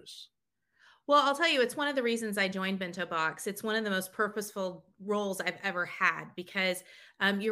owners? Well, I'll tell you, it's one of the reasons I joined Bento Box. It's one of the most purposeful roles I've ever had because um, you're